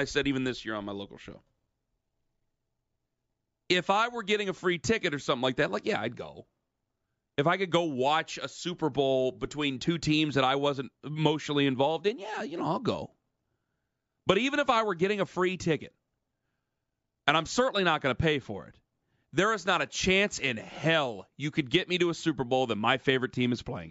I said even this year on my local show. If I were getting a free ticket or something like that, like yeah, I'd go. If I could go watch a Super Bowl between two teams that I wasn't emotionally involved in, yeah, you know, I'll go. But even if I were getting a free ticket, and I'm certainly not going to pay for it. There is not a chance in hell you could get me to a Super Bowl that my favorite team is playing